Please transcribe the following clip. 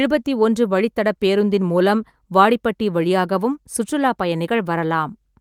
எழுபத்தி ஒன்று வழித் தடப் பேருந்தின் மூலம் வாடிப்பட்டி வழியாகவும் சுற்றுலாப் பயணிகள் வரலாம்.